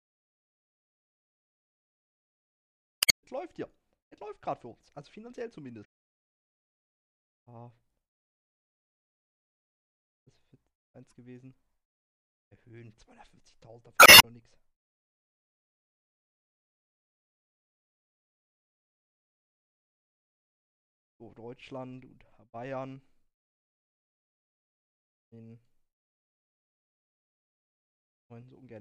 es läuft hier. Es läuft gerade für uns, also finanziell zumindest. Ah, eins gewesen. Erhöhen, 250.000, dafür noch nichts. So, Deutschland und Bayern. In wollen so ungern